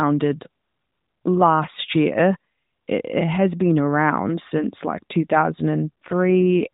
founded last year. It, it has been around since like 2003